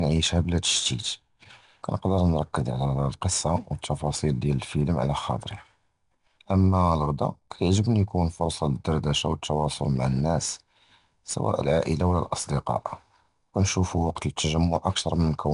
נִעֵישָה בְּלַא תַּשְתִית, קִנְקַדַּר נִרְכַּז עַלַהָא אִל-קִסָה וְאִל-תַּפְסִיל דִיַּל אִל-פִילְם עַלַהַחְטִי. אוּמָّا אִל-עַזָא קִיְבְּגִי יִקּוּן פְרְסָה לִדְרָשָה וְתִתְעַאמַל מַע אִל-נַּאס סְוַא אִל-עַאִלָה וְלָא אִל-אָסְדִיקָاء, קִנְשּוּפוּ וַקְת לִתְגַ'מְּעוּעַ אַכְתַּר מִן כּוּנוּ